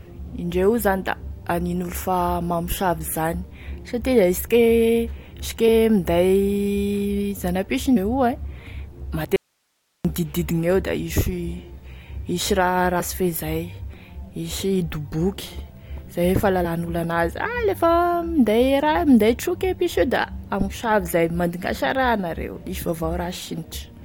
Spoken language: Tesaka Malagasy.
indreo io zany da anin'olo fa mamosavy zany satria aisake i isaky e minday zana-piso indreo io e matetiky magnodididign'eo da hisy hisy raha rasy feizay, hisy doboky, zay e falalan'olo an'azy a lefa minday a raha minday troky e piso io da a hamosavy zay, mandignasa raha anareo, hisy vaovao rasy sinitry.